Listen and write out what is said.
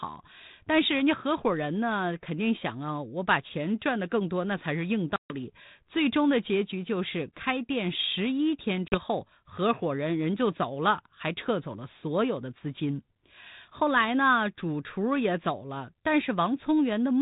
好。但是人家合伙人呢，肯定想啊，我把钱赚的更多，那才是硬道理。最终的结局就是，开店十一天之后，合伙人人就走了，还撤走了所有的资金。后来呢，主厨也走了，但是王聪元的